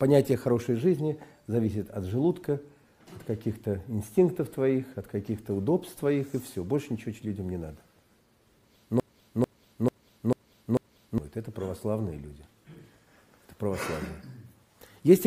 Понятие хорошей жизни зависит от желудка, от каких-то инстинктов твоих, от каких-то удобств твоих, и все. Больше ничего людям не надо. Но думают. Это православные люди. Это православные. Есть и